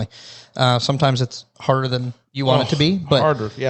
Uh, sometimes it's harder than you want oh, it to oh, be, but harder. Yeah,